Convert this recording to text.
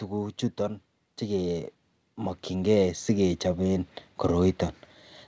tuguk chuton chegemakin gei si kechopen koroiton